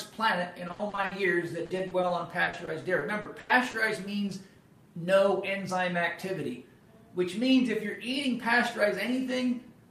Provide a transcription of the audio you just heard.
planet in all my years that did well on pasteurized dairy. Remember, pasteurized means no enzyme activity, which means if you're eating pasteurized anything,